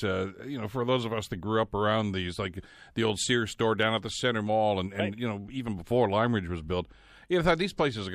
uh, you know, for those of us that grew up around these, like the old Sears store down at the Center Mall and, and right. you know, even before Lime Ridge was built, you thought these places are